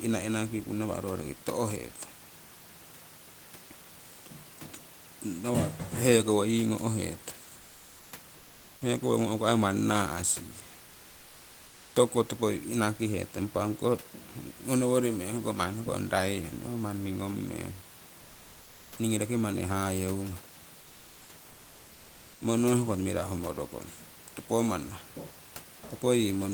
inainakiku nawa' ro roki to'hetong nawa' hekowoyii ngo'hetong heko ngo'ku aii manni naa'sihah tokuko topo inakihetong. Impa ongkoh ngonowori meng hoko manni ho ong lioni ho manni ngong meng hayeungong monooh ko mirahumorokong topo manah topoyii